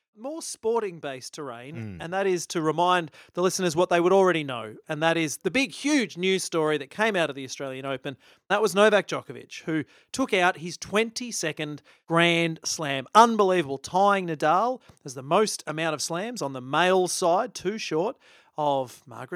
more sporting based terrain, mm. and that is to remind the listeners what they would already know, and that is the big, huge news story that came out of the Australian Open. That was Novak Djokovic, who took out his 22nd Grand Slam. Unbelievable, tying Nadal as the most amount of slams on the male side, too short of Margaret